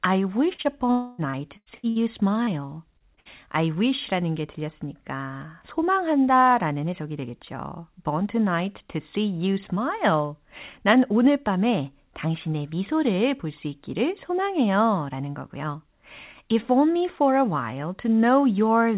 I wish upon tonight to see you smile. I wish라는 게 들렸으니까 소망한다라는 해석이 되겠죠. Born tonight to see you smile. 난 오늘 밤에 당신의 미소를 볼 수 있기를 소망해요. 라는 거고요. If only for a while to know you're